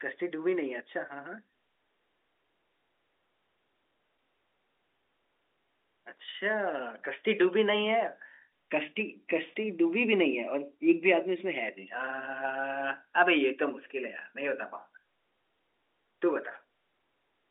कश्ती डूबी नहीं है अच्छा हाँ हाँ अच्छा कश्ती डूबी नहीं है कश्ती कश्ती डूबी भी नहीं है और एक भी आदमी उसमें है नहीं आ, अबे ये तो मुश्किल है यार नहीं बता पाऊँ तू बता